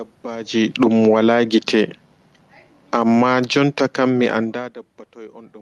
dabbaaji ɗum wala giite amma jontakam mi annda dabba toy on ɗum